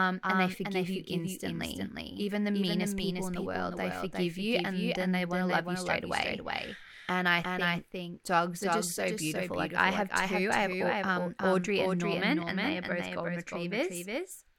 um, and they forgive you instantly. Even the meanest people in the world, they forgive you and then they want to love you straight away. And I think dogs are just so beautiful. Like I have two. I have um, Audrey and Norman, and they are both golden retrievers.